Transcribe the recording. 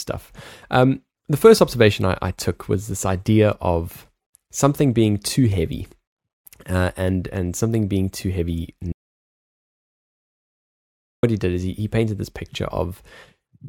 stuff, um, the first observation I, I took was this idea of something being too heavy. Uh, and and something being too heavy now what he did is he, he painted this picture of